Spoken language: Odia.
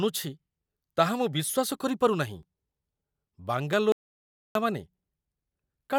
ଶୁଣୁଛି, ତାହା ମୁଁ ବିଶ୍ୱାସ କରିପାରୁନାହିଁ! ବାଙ୍ଗାଲୋରର ବାସିନ୍ଦାମାନେ